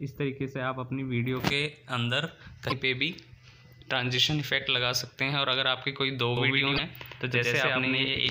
इस तरीके से आप अपनी वीडियो के अंदर कहीं पे भी ट्रांजिशन इफेक्ट लगा सकते हैं और अगर आपकी कोई दो वीडियो तो जैसे आपने ये